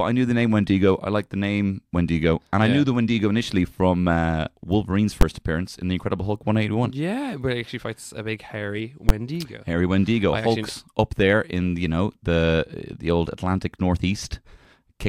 I knew the name Wendigo. I liked the name Wendigo, and I knew the Wendigo initially from uh, Wolverine's first appearance in the Incredible Hulk 181. Yeah, where he actually fights a big hairy Wendigo. Hairy Wendigo, I Hulk's actually... up there in you know the the old Atlantic Northeast.